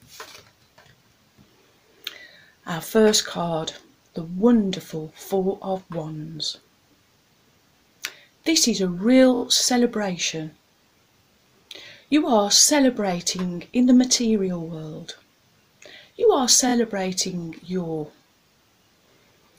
Our first card, the wonderful Four of Wands. This is a real celebration you are celebrating in the material world. You are celebrating your